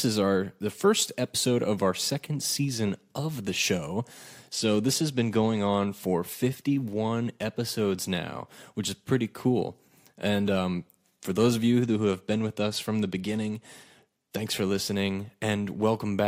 is our the first episode of our second season of the show. So this has been going on for 51 episodes now, which is pretty cool. And um, for those of you who have been with us from the beginning, Thanks for listening and welcome